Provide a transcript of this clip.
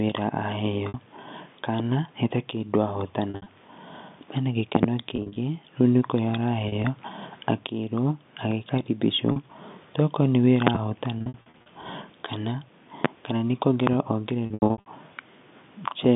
wĩra aheo, kana nĩ ta kĩndũ ahotana. Ena gĩkeno kĩingĩ, rĩu nĩ kũheo araheo akĩĩrwo, agĩ karibishwo . Tokorwo nĩ wĩra ahotana, kana nĩ kuongererwo ongererwo cheo